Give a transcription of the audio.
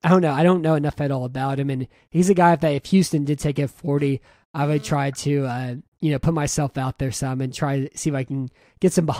I don't know I don't know enough at all about him and he's a guy that if Houston did take F forty I would try to, uh, you know, put myself out there some and try to see if I can get some